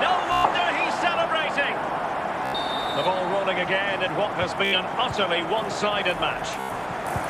again in what has been an utterly one-sided match.